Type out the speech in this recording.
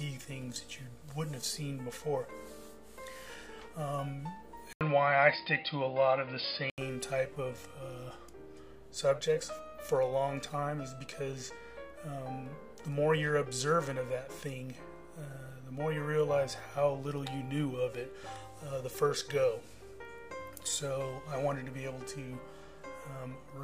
things that you wouldn't have seen before. Um, and why I stick to a lot of the same type of uh, subjects for a long time is because um, the more you're observant of that thing, uh, the more you realize how little you knew of it uh, the first go. So I wanted to be able to um,